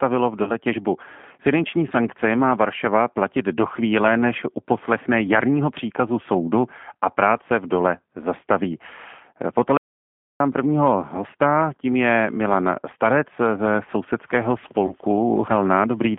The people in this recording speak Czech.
v dole těžbu. Finanční sankce má Varšava platit do chvíle, než uposlechne jarního příkazu soudu a práce v dole zastaví. Po vítám prvního hosta, tím je Milan Starec ze sousedského spolku Helná. Dobrý